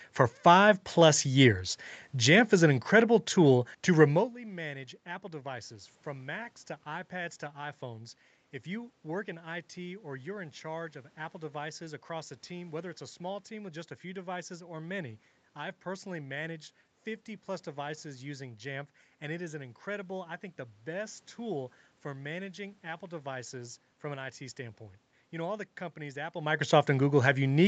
for five plus years. Jamf is an incredible tool to remotely manage Apple devices from Macs to iPads to iPhones. If you work in IT or you're in charge of Apple devices across a team, whether it's a small team with just a few devices or many, I've personally managed 50 plus devices using Jamf, and it is an incredible, I think, the best tool for managing Apple devices from an IT standpoint. You know, all the companies, Apple, Microsoft, and Google, have unique